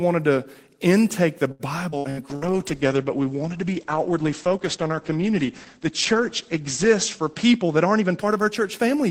wanted to intake the Bible and grow together, but we wanted to be outwardly focused on our community. The church exists for people that aren't even part of our church family